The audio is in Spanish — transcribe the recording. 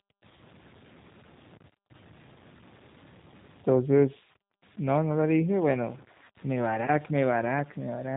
Entonces, no, no la dije. Bueno, Mebarak, Mebarak, Mebarak.